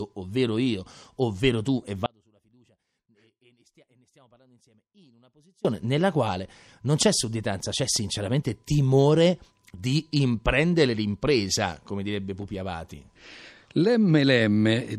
ovvero io ovvero tu e vado posizione nella quale non c'è sudditanza c'è sinceramente timore di imprendere l'impresa come direbbe Pupi Avati Lemme lemme,